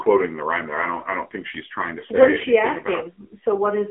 quoting the rhyme there. I don't I don't think she's trying to say What is she asking? About... so what is